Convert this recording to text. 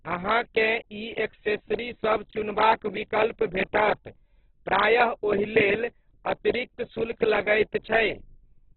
अहाँकेँ ई एक्सेसरीसब चुनबाक विकल्प भेटत, प्रायः ओहिलेल अतिरिक्त शुल्क लगैत छै।